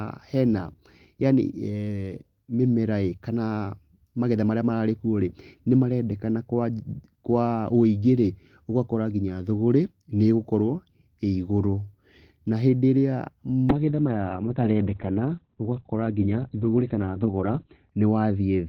hena yani mĩmeraĩ kana magetha marĩa mararĩ kuo rĩ, nĩ marendekana kwa, kwa ũingĩ rĩ, ũgakora nginya thũgũrĩ nĩ ĩgũkorwo ĩ igũrũ, na hĩndĩ ĩrĩa magetha maya matarendekana, ũgakora nginya thũgũrĩ kana thogora nĩ wathiĩ